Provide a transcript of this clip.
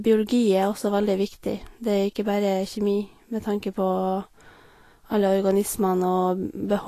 biologi er også veldig viktig, det er ikke bare kjemi, med tanke på alle organismene og